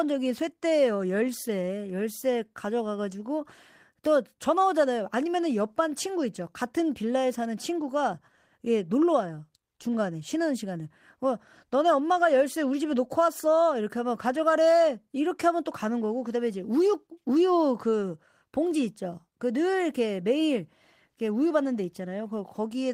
쇳대예요 열쇠 열쇠 가져가가지고 또 전화 오잖아요 아니면은 옆반 친구 있죠 같은 빌라에 사는 친구가 예 놀러 와요 중간에 쉬는 시간에 어 너네 엄마가 열쇠 우리 집에 놓고 왔어 이렇게 하면 가져가래 이렇게 하면 또 가는 거고 그다음에 이제 우유 우유 그 봉지 있죠 그 늘 이렇게 매일 우유 받는 데 있잖아요. 거기에다가